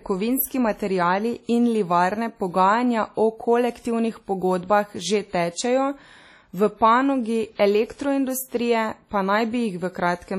kovinski materiali in livarne pogajanja o kolektivnih pogodbah že tečejo, v panogi elektroindustrije pa naj bi jih v kratkem